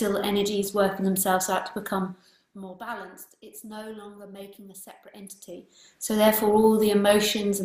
still energies working themselves out to become more balanced, it's no longer making a separate entity. So therefore all the emotions